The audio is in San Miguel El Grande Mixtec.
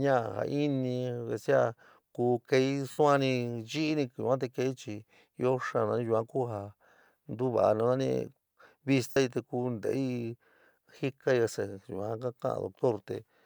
ia nora ja fini kased ro kei suani yiini kei chiio io xad yua kuu ntuoua vista kuu ko nteti jikoo, yua ka´a doctor te